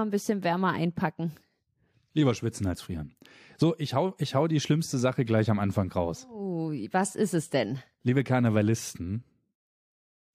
ein bisschen wärmer einpacken. Lieber schwitzen als frieren. So, ich hau, ich hau die schlimmste Sache gleich am Anfang raus. Oh, was ist es denn? Liebe Karnevalisten,